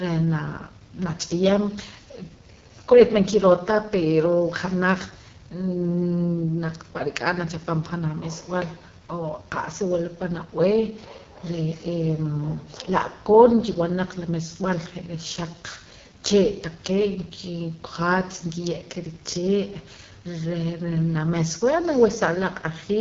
reh naa natz'iyem kore'eet man kiroo ta pero janaj naq pa' rik'aa nachapam janaj meesb'al o qa'sa wula pan ab'ee re'ee la'koon nkib'an naq la meesb'al je' reh xaaq chee' taqee' nkijatz' nkiye'ka richee' reh nameswa y nawesaam la aq'ajiis